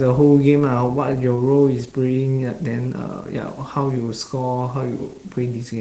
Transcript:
the whole game ah what your role is playing uh then uh ya how you score how you play this game